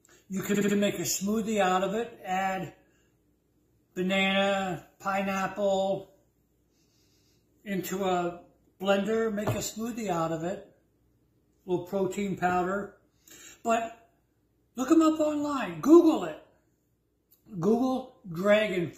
You can make a smoothie out of it, add banana, pineapple into a blender, make a smoothie out of it, a little protein powder. But look them up online, Google it. Google dragon